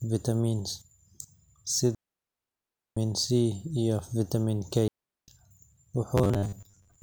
vitamins sida vitamin C iyo vitamin K, wuxuuna